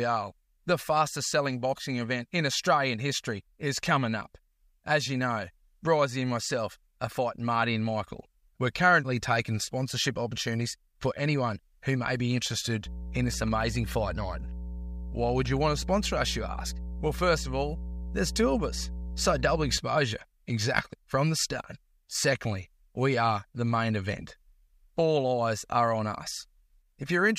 Royale, the fastest selling boxing event in Australian history, is coming up. As you know, Rosie and myself are fighting Marty and Michael. We're currently taking sponsorship opportunities for anyone who may be interested in this amazing fight night. Why would you want to sponsor us, you ask? Well, first of all, there's two of us, so double exposure, exactly, from the start. Secondly, we are the main event. All eyes are on us. If you're